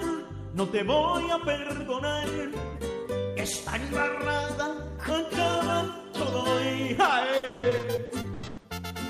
No te voy a perdonar está engarrada acaba todo hoy.